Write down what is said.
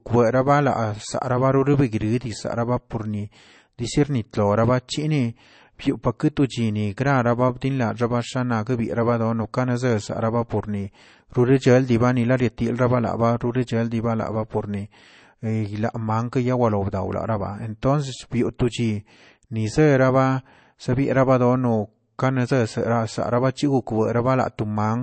guelabara sala nolebigridi sala chini yopake to chini grarara xadinini ana guebieraba ono kasesə seraba por ni pori cheldebani yetier yeldabadaba yichel yebaldaba namak yewardaw araba entonces bioꞌ to chin, ni seraba she viera badon kaneses será-sarabachi yugu kwerabara man